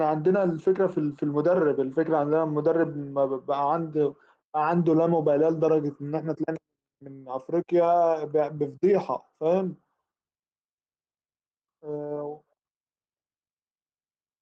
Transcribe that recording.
عندنا الفكره في ال- في المدرب الفكره عندنا المدرب ما ب- بقى عنده بقى عنده لا مبالاه لدرجه ان احنا طلعنا من افريقيا ب- بفضيحه فاهم آه،